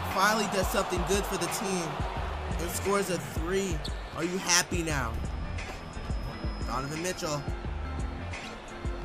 finally does something good for the team and scores a three. Are you happy now? Donovan Mitchell.